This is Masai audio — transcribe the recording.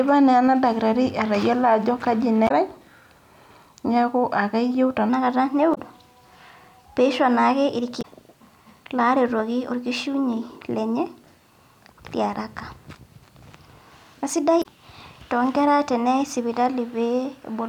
idipa naa enadakitari atayiolo ajo kaji neya enakerai, neeku akeyieu tanakata neud, pisho nake irkeek laretoki orkishiunyei lenye, liaraka. Kasidai tonkera teneyai sipitali pee ebulu